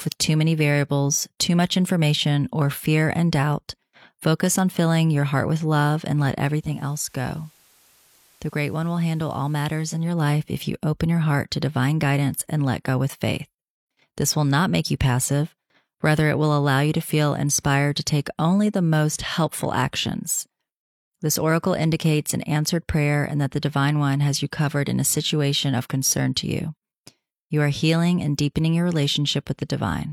with too many variables, too much information, or fear and doubt, focus on filling your heart with love and let everything else go. The Great One will handle all matters in your life if you open your heart to divine guidance and let go with faith. This will not make you passive, rather, it will allow you to feel inspired to take only the most helpful actions. This oracle indicates an answered prayer and that the Divine One has you covered in a situation of concern to you. You are healing and deepening your relationship with the divine.